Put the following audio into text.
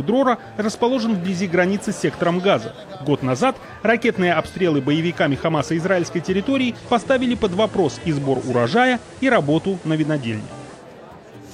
Дрора расположен вблизи границы с сектором Газа. Год назад ракетные обстрелы боевиками Хамаса израильской территории поставили под вопрос и сбор урожая, и работу на винодельне.